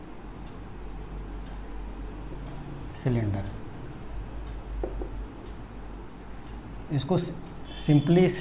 cylinder इसको simply